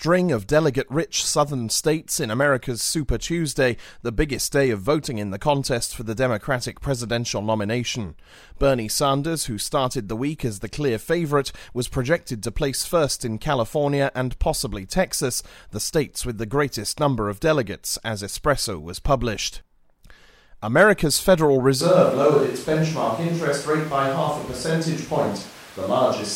string of delegate rich southern states in America's Super Tuesday, the biggest day of voting in the contest for the Democratic presidential nomination. Bernie Sanders, who started the week as the clear favorite, was projected to place first in California and possibly Texas, the states with the greatest number of delegates, as Espresso was published. America's Federal Reserve lowered its benchmark interest rate by half a percentage point, the largest